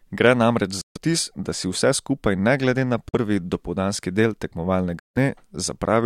Gre namreč vtis, da si vse skupaj ne glede na prvi, dopoldanski del tekmovalnega dne, zapravil